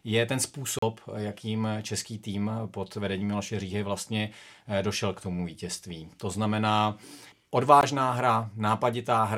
je ten způsob, jakým český tým pod vedením Miloše Říhy vlastně došel k tomu vítězství. To znamená, odvážná hra, nápaditá